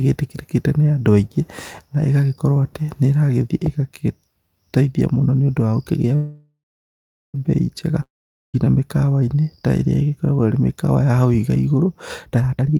ĩgĩtĩkĩrĩkĩte nĩ andũ aingĩ na ĩgagĩkorwo atĩ nĩ ĩragĩthĩ ĩgateithia mũno nĩ ũndũ wa gũkĩgĩa mbei njega mĩkawainĩ ta ĩrĩa ĩgĩkoragwo ĩrĩ mĩkawa ya hau ĩgaĩgũrũ ta ya atarĩĩ